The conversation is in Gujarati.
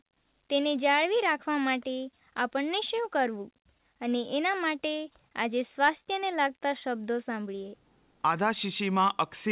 તેને જાળવી રાખવા માટે આપણને શું કરવું અને એના માટે આજે સ્વાસ્થ્યને લાગતા શબ્દો સાંભળીએ આધા શીશીમાં અક્ષીર